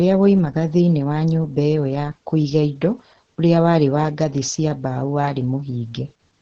ũrĩa woimaga thĩinĩ wa nyũmba ĩyo ya kũiga indo ũrĩa warĩ wa ngathĩ cia mbaũ warĩ mũhinge.